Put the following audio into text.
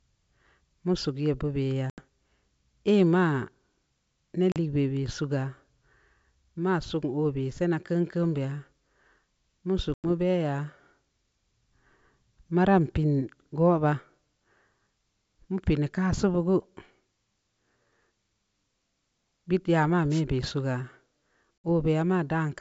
mu suk bəa bəa ya ii ma nə lii bəbə suga ma suk obə sa'anya kəan-kəan bia mu suk nu bə yo maram pəən go bah ən pən ka subugue bə pən məya bə suuga wu bə ma dann